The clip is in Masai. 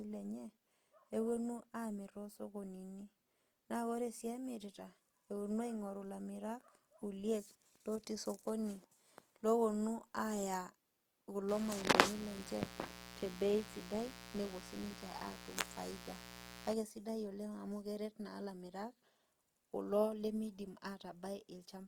lenye neponu aamir too sokonini, naa kore sii emirita eponu aing'oru ilamirak kuliek lotii sokoni looponu aaya kulo maembeni lenje te bei sidai, nepuo sinije aatum faida. Kake sidai oleng' amu keret naa ilamirak kuldo lemiidim atabai ilchambai.